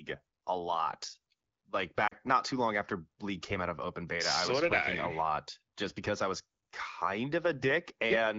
a lot like back not too long after Bleed came out of open beta, so I was clicking I. a lot just because I was kind of a dick, and